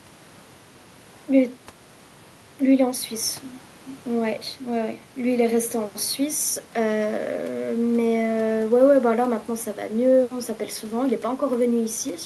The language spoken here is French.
Lui, lui, il est en Suisse. Ouais, ouais, ouais. Lui, il est resté en Suisse, euh, mais euh, ouais, ouais, bah là maintenant ça va mieux, on s'appelle souvent, il n'est pas encore revenu ici.